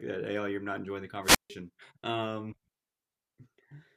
that, hey, oh, you're not enjoying the conversation. Um,